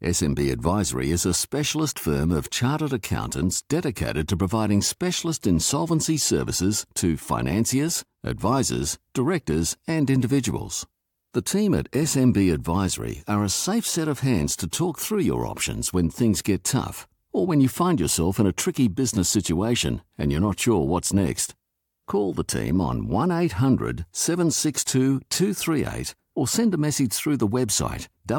SMB Advisory is a specialist firm of chartered accountants dedicated to providing specialist insolvency services to financiers, advisors, directors, and individuals. The team at SMB Advisory are a safe set of hands to talk through your options when things get tough or when you find yourself in a tricky business situation and you're not sure what's next. Call the team on 1800 762 238 or send a message through the website